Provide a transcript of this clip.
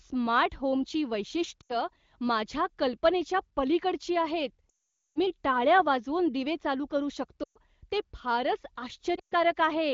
Smart होमची वैशिष्ट्यं माझ्या कल्पनेच्या पलीकडची आहेत. मी टाळ्या वाजवून दिवे चालू करू शकतो ते फारच आश्चर्यकारक आहे!